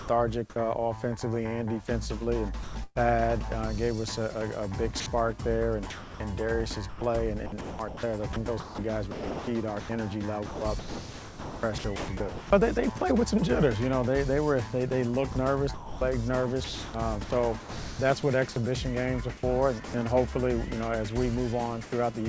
lethargic uh, offensively and defensively, and Thad uh, gave us a, a, a, big spark there, and, and Darius's play and, and, and Martez. I think those three guys really keyed our energy level up, and, and our pressure was good. But they, they played with some jitters, you know. They, they, were, they, they looked nervous, they played nervous. Um, so that's what exhibition games are for, and hopefully, you know, as we move on throughout the